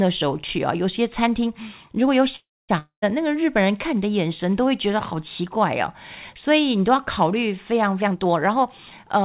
那时候去啊，有些餐厅如果有小的那个日本人看你的眼神都会觉得好奇怪哦，所以你都要考虑非常非常多。然后，